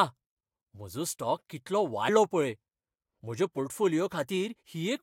म्हजो स्टॉक कितलो वाडलो पळय! म्हज्या पोर्टफोलिओ खातीर ही एक